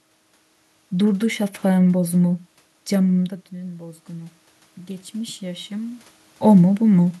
Durdu şafağın bozumu, camımda dünün bozgunu. Geçmiş yaşım, o mu bu mu?